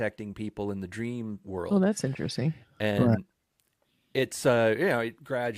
protecting people in the dream world well that's interesting and right. it's uh you know it gradually